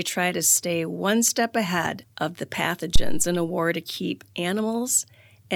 try to stay one step ahead of the pathogens in a war to keep animals